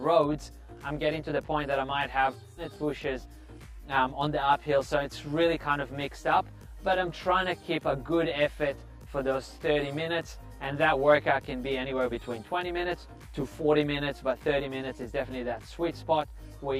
roads, I'm getting to the point that I might have pushes um, on the uphill. So it's really kind of mixed up, but I'm trying to keep a good effort for those 30 minutes. And that workout can be anywhere between 20 minutes to 40 minutes, but 30 minutes is definitely that sweet spot where